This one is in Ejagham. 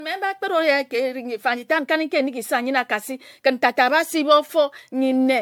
mme mba kpere oya ke ere nji mfa nyitad nkanika engi sa ayine akasi ken tata abasi bor ofor nyi nne